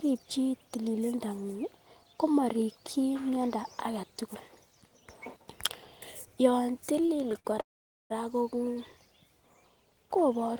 kerip chii tililindangungi komorikin miondo agetutuk, yon tilil koraa kongung koboru